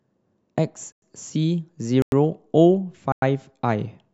X C zero O five I